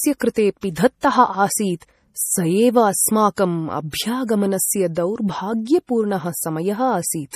कृते पिधत्तः आसीत्, स एव अस्माकम् अभ्यागमनस्य दौर्भाग्यपूर्णः समयः आसीत्।